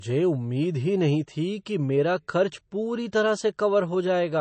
मुझे उम्मीद ही नहीं थी कि मेरा खर्च पूरी तरह से कवर हो जाएगा।